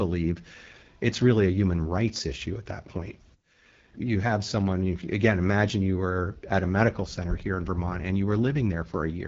believe it's really a human rights issue at that point you have someone again imagine you were at a medical center here in Vermont and you were living there for a year